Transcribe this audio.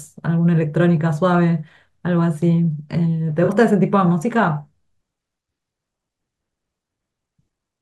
alguna electrónica suave, algo así. Eh, ¿te gusta ese tipo de música?